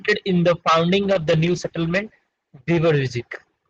in the founding of the new settlement, Beverwijck.